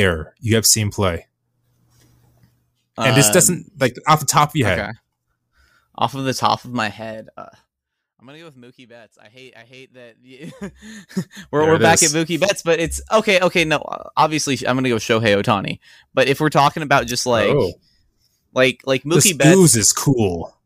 player you have seen play? And this doesn't um, like off the top of your head. Off of the top of my head, uh, I'm gonna go with Mookie Betts. I hate I hate that we're, we're back is. at Mookie Betts, but it's okay. Okay, no, obviously I'm gonna go Shohei Ohtani. But if we're talking about just like oh. like like Mookie this Betts is cool